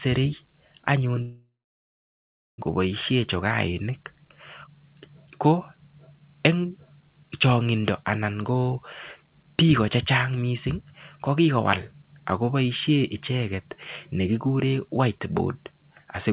cheserei anyun koboishe chokainik ko eng chong'indo anan ko biko chechang mising kokikowal akoboishen icheket nekikure white board